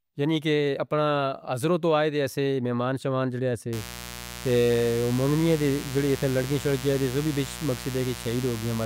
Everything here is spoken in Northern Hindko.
یعنی کہ اپنے ازروں تو آئے تھے مہمان شمار جڑے تھے منگنیاں دے جڑے تھے لڑکیاں چل گیا تھے سب بھی مقصد ہے کہ شہید ہو گیا ہیں مر